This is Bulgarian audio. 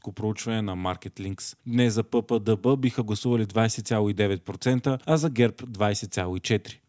проучване на MarketLinks. Днес за ППДБ биха гласували 20,9%, а за ГЕРБ 20,4%.